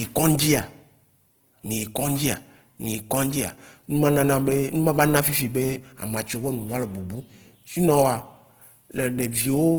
yi kɔ̃dzia, mi yi kɔ̃dzia, mi yi kɔ̃ndzia. Numa nana be, numa va na fifi be, amatsiwo be nu va le bubu, shinɔ̃oa, le ɖeviwome